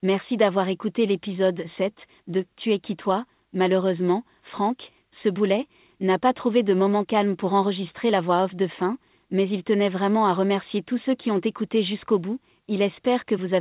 Merci d'avoir écouté l'épisode 7 de Tu es qui toi Malheureusement, Franck, ce boulet, n'a pas trouvé de moment calme pour enregistrer la voix off de fin, mais il tenait vraiment à remercier tous ceux qui ont écouté jusqu'au bout, il espère que vous